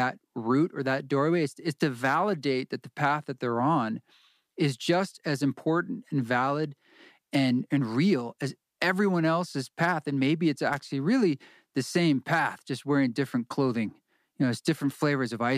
that route or that doorway, it's, it's to validate that the path that they're on is just as important and valid and, and real as everyone else's path. And maybe it's actually really the same path, just wearing different clothing. You know, it's different flavors of ice